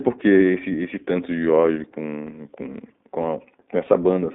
por que esse, esse tanto de ódio com, com, com, a- com essa banda,